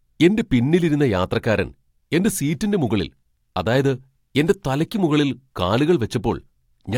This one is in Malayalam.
എന്റെ പിന്നിൽ ഇരുന്ന യാത്രക്കാരൻ എന്റെ സീറ്റിന്റെ മുകളിൽ, അതായത് എന്റെ തലയ്ക്ക് മുകളിൽ കാലുകൾ വെച്ചപ്പോൾ